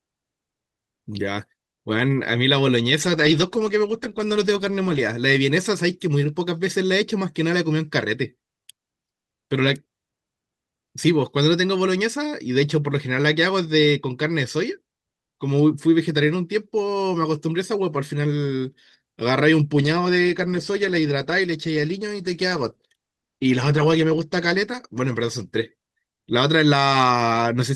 Ya. Bueno, a mí la boloñesa, hay dos como que me gustan cuando no tengo carne molida. La de vienesa, sabéis que muy pocas veces la he hecho, más que nada la he comido en carrete. Pero la, sí, vos, cuando no tengo boloñesa, y de hecho por lo general la que hago es de con carne de soya. como fui vegetariano un tiempo, me acostumbré a esa hueá, pues al final agarráis un puñado de carne de soya, la hidratáis, le echáis aliño y te queda got. Y la otra hueá que me gusta caleta, bueno, en verdad son tres. La otra es la, no sé